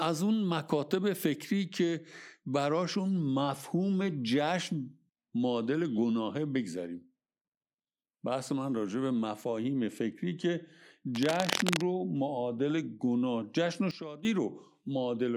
از اون مکاتب فکری که براشون مفهوم جشن معادل گناهه بگذاریم بحث من راجع به مفاهیم فکری که جشن رو معادل گناه جشن و شادی رو معادل